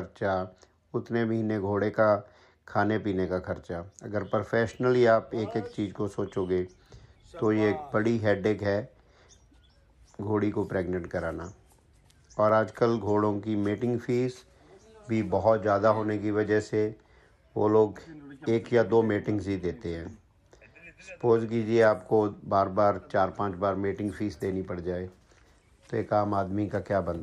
खर्चा उतने महीने घोड़े का खाने पीने का खर्चा अगर प्रोफेशनली आप एक एक चीज़ को सोचोगे तो ये एक बड़ी हेडेक है घोड़ी को प्रेग्नेंट कराना और आजकल घोड़ों की मेटिंग फ़ीस भी बहुत ज़्यादा होने की वजह से वो लोग एक या दो मेटिंग्स ही देते हैं सपोज कीजिए आपको बार बार चार पांच बार मीटिंग फीस देनी पड़ जाए तो एक आम आदमी का क्या बनता